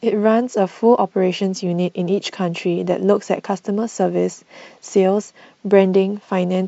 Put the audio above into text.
it runs a full operations unit in each country that looks at customer service sales branding finance